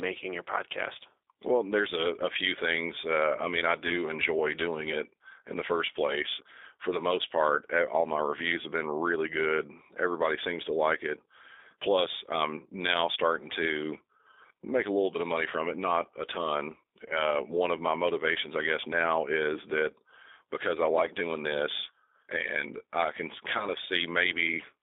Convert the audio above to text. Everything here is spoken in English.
making your podcast? Well, there's a, a few things. Uh, I mean, I do enjoy doing it in the first place. For the most part, eh, all my reviews have been really good. Everybody seems to like it. Plus, I'm now starting to make a little bit of money from it, not a ton. Uh, one of my motivations, I guess, now is that because I like doing this and I can kind of see maybe